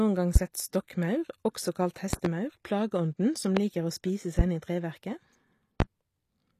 noen gang sett stokkmaur, også kalt hestemaur, plageånden som liker å spise seg inn i treverket?